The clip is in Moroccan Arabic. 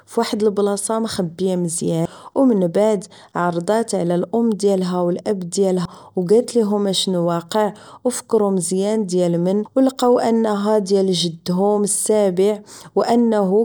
فواحد البلاصة مخبية مزيان و من بعد عرضات على الام ديالهاو الاب ديالها و كالتليهم اشنو واقع و فكرو مزيان ديال من و لقاو انها ديال جدهم السابع و انه